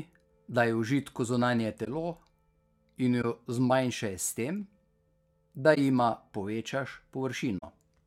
daj užitku zunanje telo, in ju zmanjšaj s tem, da jima povečaš površino ...